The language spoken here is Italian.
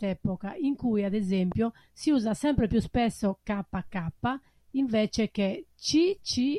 quest'epoca in cui, ad esempio, si usa sempre più spesso "kk" invece che "cch".